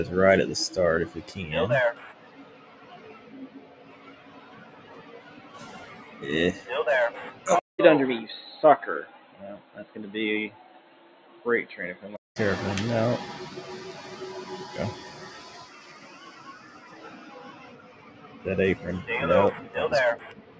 right at the start if we can. Eh. Oh, don't get under me, you sucker. Well, that's going to be a great train if I'm not careful. No. Go. That apron. Nope.